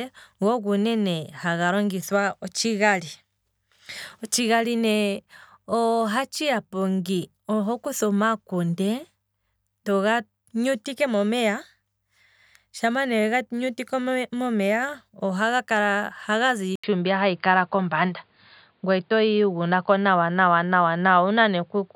go ogo uunene haga longithwa otshigali, otshigali ne ohatshi yapo ngi, oho kutha omakunde, toga nyutike momeya, shama ne ga nyutikwa momeya, ohaga zi iishu mbiya hayi kala kombanda, ngweye otoyi yugunako nawa nawa, owuna ne oku